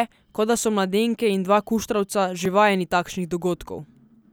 kot da so mladenke in dva kuštravca že vajeni takšnih dogodkov.